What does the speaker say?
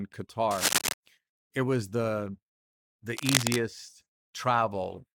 Qatar. It was the the easiest travel